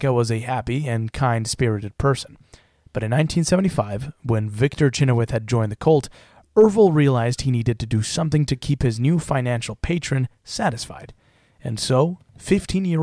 was a happy and kind spirited person. But in 1975, when Victor Chynoweth had joined the cult, Ervil realized he needed to do something to keep his new financial patron satisfied. And so, 15 year